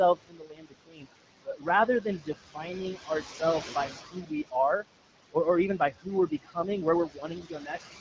ourselves in the land between, uh, rather than defining ourselves by who we are, or, or even by who we're becoming, where we're wanting to go next,